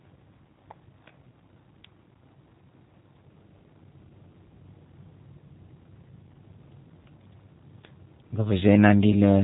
ga vazei nandi la